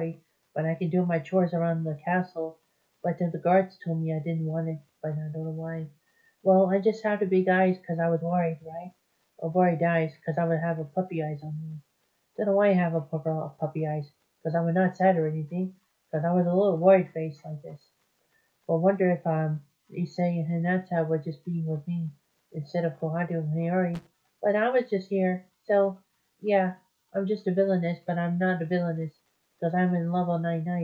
But I could do my chores around the castle. But the guards told me I didn't want it, but I don't know why. Well, I just have the big eyes because I was worried, right? Or worried eyes because I would have a puppy eyes on me. Don't know why I have a puppy eyes because I was not sad or anything because I was a little worried face like this. But wonder if um Issei and Hinata were just being with me instead of Koharu and Hiyori. But I was just here, so yeah, I'm just a villainess, but I'm not a villainess because I'm in love 99